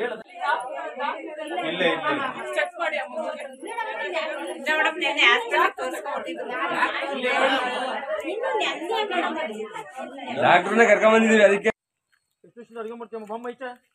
ನೆನೆ ಆಸ್ಪತ್ರೆಗೆ ನೆನ್ನೆ ಕರ್ಕೊಂಡ್ ಬಂದಿದೀವಿ ಅದಕ್ಕೆ ಅಡುಗೆ ಮಾಡ್ತೀವಿ ಬೊಮ್ಮ